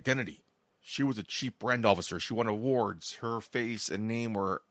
identity. She was a chief brand officer. She won awards. Her face and name were